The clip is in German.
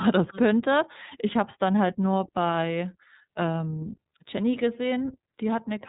das mhm. könnte. Ich habe es dann halt nur bei ähm, Jenny gesehen. Die hat eine